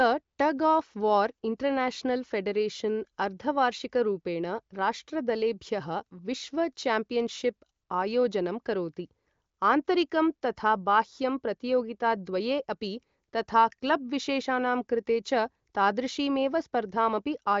the tug of war international federation अर्धवार्षिकरूपेण राष्ट्रदलेभ्यः विश्व च्याम्पियन्शिप् आयोजनं करोति, आन्तरिकं तथा बाह्यं प्रतियोगिताद्वये अपि, तथा क्लब् विशेषानां कृते च तादृशीमेव स्पर्धामपि